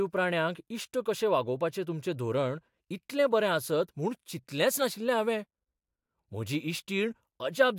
प्राण्यांक इश्ट कशे वागोवपाचें तुमचें धोरण इतलें बरें आसत म्हूण चिंतलेंच नाशिल्लें हावें. म्हजी इश्टीण अजाप